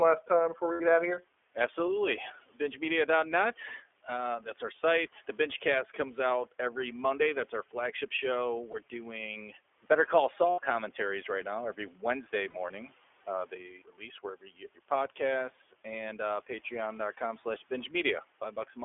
last time before we get out of here? Absolutely. Bingemedia.net uh, that's our site. The Bingecast comes out every Monday. That's our flagship show. We're doing Better Call Saul commentaries right now every Wednesday morning. Uh, they release wherever you get your podcasts and uh, patreon.com slash binge media. Five bucks a